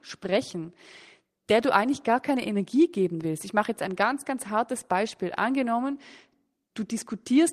sprechen, der du eigentlich gar keine Energie geben willst. Ich mache jetzt ein ganz, ganz hartes Beispiel. Angenommen, du diskutierst